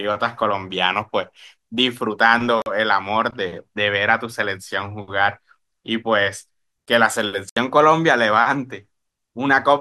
colombianos, pues disfrutando el amor de, de ver a tu selección jugar y pues que la selección Colombia levante una